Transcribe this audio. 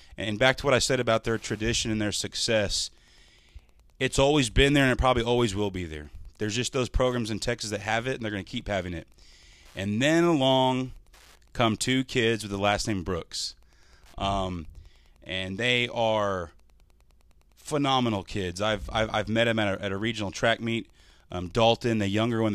and back to what I said about their tradition and their success, it's always been there, and it probably always will be there. There's just those programs in Texas that have it, and they're going to keep having it. And then along come two kids with the last name Brooks. Um, and they are phenomenal kids. I've, I've, I've met him at a, at a regional track meet. Um, Dalton, the younger one,